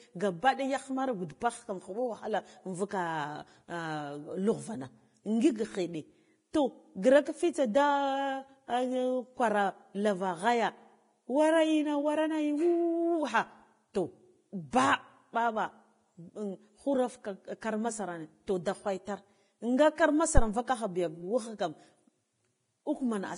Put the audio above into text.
gabbaɗeya yagh mare gubuppakha kam khuɓu wahala invuka lugva na ngik khiɗe toh grak titse ɗe kwara lara ghaya ware ina warena yuuu ha to ba ɓeɓa ghurafka kar masarana to da ghwaitar nga kar masara vukkakha biya gugh kam uk man